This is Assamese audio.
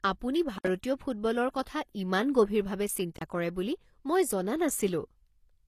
আপুনি ভাৰতীয় ফুটবলৰ কথা ইমান গভীৰভাৱে চিন্তা কৰে বুলি মই জনা নাছিলোঁ।